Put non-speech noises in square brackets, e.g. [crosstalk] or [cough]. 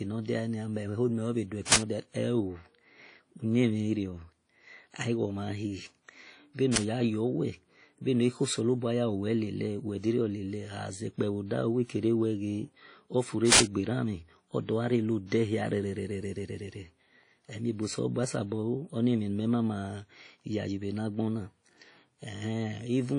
no diana ho. eoo uyimhi irrio agho mhan hi bje noya yowel bhe ne khor selobua ya wu wel lele wel dirolel agha ye khian bho doa wil kerw wel ghe ofure bhe gberamhen ogha re lode hiarere [unintelligible]